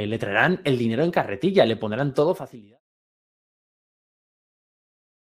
le traerán el dinero en carretilla, le pondrán todo facilidades, no le cuestionarán nada. ¿Cómo le vas a cuestionar